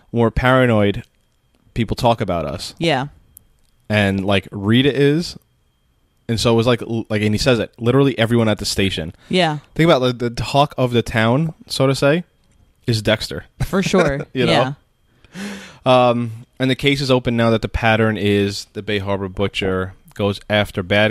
more we're paranoid, people talk about us. Yeah. And like Rita is, and so it was like like and he says it literally everyone at the station. Yeah. Think about like, the talk of the town, so to say, is Dexter for sure. you know. Yeah. Um, and the case is open now that the pattern is the Bay Harbor butcher goes after bad